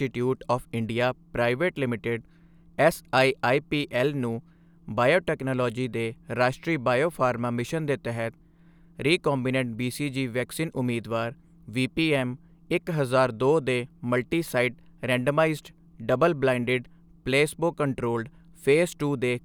institute of India private limited SIIPL ਨੂੰ biotechnology ਦੇ ਰਾਸ਼ਟਰੀ ਬਾਇਓਫਾਰਮਾ ਮਿਸ਼ਨ ਦੇ ਤਹਿਤ ਰੀਕੌਂਬੀਨੈਂਟ ਬੀਸੀਜੀ ਵੈਕਸਿਨ ਉਮੀਦਵਾਰ, ਵੀਪੀਐੱਮ ਇੱਕ ਹਜ਼ਾਰ ਦੋ ਦੇ multisite randomised, double blinded placebo controlled, phase two ਦੇ